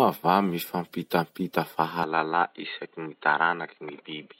va mifampitampita fahalalà isaky gny taranaky gny biby?